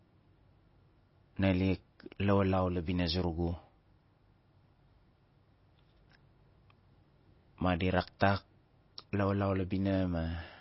nalik lawalau la bina zurugu madi raktak lawalau la bina ma